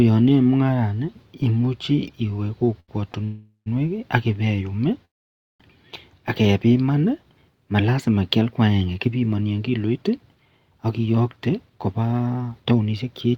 yaniyoe mungarani imuchi iwe kokwatinwek agebiman akomalazima kial agenge kibimani en kikoit akiyokte Koba taonishiek